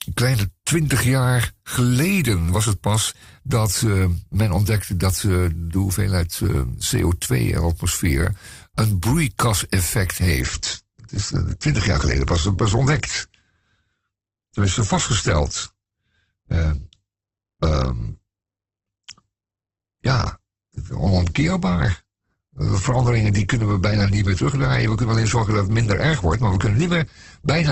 een kleine 20 jaar geleden was het pas dat eh, men ontdekte dat eh, de hoeveelheid eh, CO2 in de atmosfeer een broeikaseffect heeft. Dat is 20 jaar geleden pas, pas ontdekt. Tenminste, vastgesteld. Ehm, ehm, ja, onomkeerbaar. Eh, veranderingen die kunnen we bijna niet meer terugdraaien. We kunnen alleen zorgen dat het minder erg wordt, maar we kunnen niet meer, bijna